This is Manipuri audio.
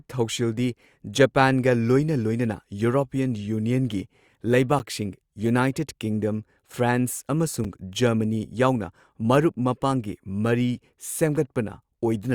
ꯊꯧꯁꯤꯜꯗꯤ ꯖꯄꯥꯟꯒ ꯂꯣꯏꯅ ꯂꯣꯏꯅꯅ ꯌꯨꯔꯣꯄꯤꯌꯟ ꯌꯨꯅꯤꯌꯟꯒꯤ ꯂꯩꯕꯥꯛꯁꯤꯡ ꯌꯨꯅꯥꯏꯇꯦꯗ ꯀꯤꯡꯗꯝ, ꯐ꯭ꯔꯥꯟꯁ, ꯑꯃꯁꯨꯡ ꯖꯔꯃꯅꯤ ꯌꯥꯎꯅ ꯃꯔꯨꯞ ꯃꯄꯥꯡꯒꯤ ꯃꯔꯤ ꯁꯦꯝꯒꯠꯄꯅ ꯑꯣꯏꯗꯨꯅ